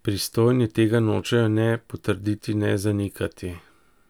Pristojni tega nočejo ne potrditi ne zanikati.